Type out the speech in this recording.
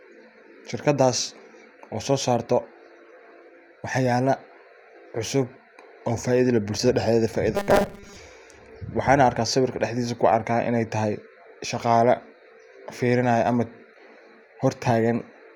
shirkadas oo so sarta waxyala cusub oo faido leh bulshada dhahdeda faido ka leh ,waxana arkaa sawirka dhahdisa kuarka iney tahay shaqala firinaya ama hortagan